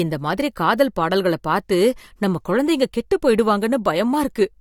இந்த மாதிரி காதல் பாடல்களை பார்த்து நம்ம குழந்தைகள் கெட்டுப் போயிடுவாங்கன்னு பயமா இருக்கு